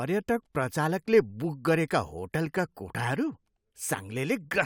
पर्यटक प्रचालकले बुक गरेका होटलका कोठाहरू साङ्लेले